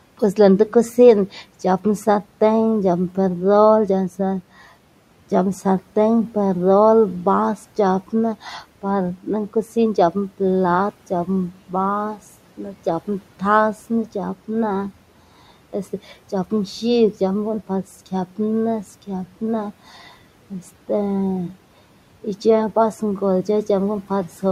Bos lën dekosinná c̲h̲apná sarten, c̲h̲apná perol c̲h̲apná c̲h̲apná sarten, perol, bas c̲h̲apná par lën kosinná c̲h̲apná plat, c̲h̲apná basna, c̲h̲apná tasná, c̲h̲apná este c̲h̲apná x̱ig c̲h̲apná bok par këpná nis këpná este ic̲h̲ë bas ngol ic̲h̲ë c̲h̲apná par zob